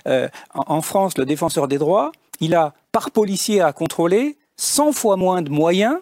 Euh, en, France, le défenseur des droits, il a, par policier, à contrôler 100 fois moins de moyens